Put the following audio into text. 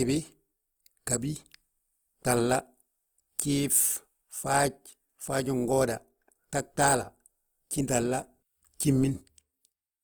gsibi, ghabi, gtahla, gjiif, faaj, faanjingooda, gtahtaal, gjintahla, gjimin